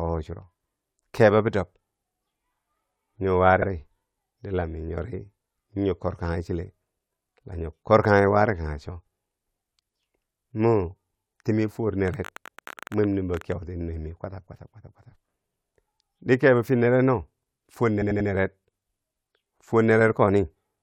akuko churo kebo bi dob nyo wari di la mi nyori nyo korkanghi chile, la nyo korkanghi wari kanghe cho, mo timi fwor neret mwem numbo kyauti nuwe mi kwatab kwatab kwatab kwatab di kebo fir neret koni